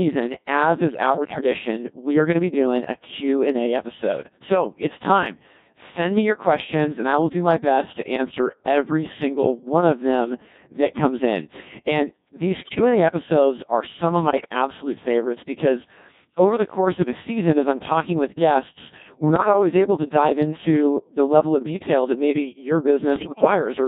season, as is our tradition, we are going to be doing a Q&A episode. So, it's time. Send me your questions and I will do my best to answer every single one of them that comes in. And these Q&A episodes are some of my absolute favorites because over the course of a season, as I'm talking with guests, we're not always able to dive into the level of detail that maybe your business requires, or